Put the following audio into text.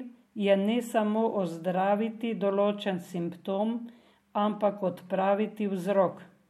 je ne samo ozdraviti določen simptom, ampak odpraviti vzrok.